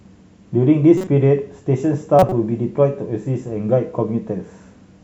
during this period station staff will be deployed to assist and guide commuters